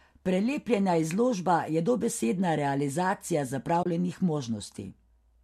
Prelepljena izložba je dobesedna realizacija zapravljenih možnosti.